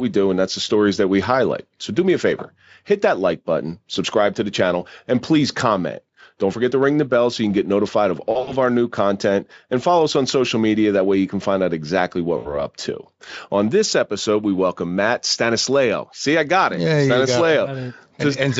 we do and that's the stories that we highlight. So do me a favor hit that like button, subscribe to the channel, and please comment. Don't forget to ring the bell so you can get notified of all of our new content and follow us on social media. That way you can find out exactly what up to. On this episode, we welcome Matt Stanislao. See, I got it. Yeah, Stanislao. It ends